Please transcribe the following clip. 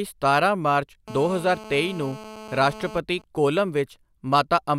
ਸਤਾਰਾਂ ਮਾਰਚ, ਦੋ ਹਜ਼ਾਰ ਤੇਈ ਨੂੰ ਰਾਸ਼ਟਰਪਤੀ ਕੋਲਮ ਵਿੱਚ ਮਾਤਾ